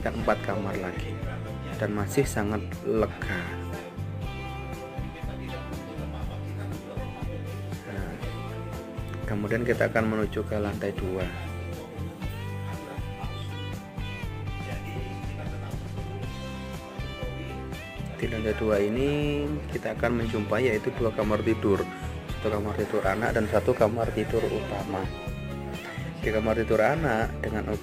empat kamar lagi dan masih sangat lega. Nah, kemudian kita akan menuju ke lantai dua. Di lantai dua ini kita akan menjumpai yaitu dua kamar tidur, satu kamar tidur anak dan satu kamar tidur utama. Di kamar tidur anak dengan